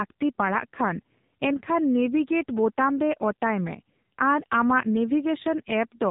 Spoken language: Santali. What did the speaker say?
ᱞᱟᱹᱜᱛᱤ ᱯᱟᱲᱟᱜ ᱠᱷᱟᱱ, ᱮᱱᱠᱷᱟᱱ ᱱᱮᱵᱷᱤᱜᱮᱴ ᱵᱳᱛᱟᱹᱢ ᱨᱮ ᱚᱛᱟᱭᱢᱮ ᱟᱨ ᱟᱢᱟᱜ ᱱᱮᱵᱷᱤᱜᱮᱥᱚᱱ ᱟᱯ ᱫᱚ